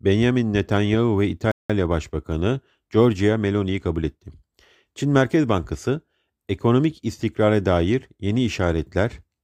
Benjamin Netanyahu ve İtalya Başbakanı Giorgia Meloni'yi kabul etti. Çin Merkez Bankası, ekonomik istikrara dair yeni işaretler